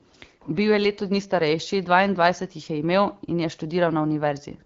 Bil je leto dni starejši, dvaindvajset jih je imel, in je študiral na univerzi.